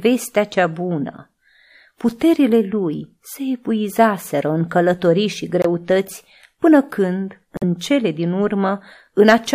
vestea cea bună. Puterile lui se epuizaseră în călătorii și greutăți până când, în cele din urmă, în